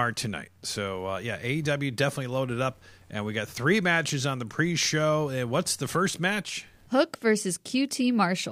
tonight. So uh, yeah, AEW definitely loaded up, and we got three matches on the pre-show. And uh, what's the first match? Hook versus QT Marshall.